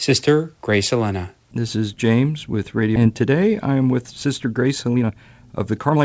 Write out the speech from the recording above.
Sister Grace Helena. This is James with Radio and today I am with Sister Grace Helena of the Carmelite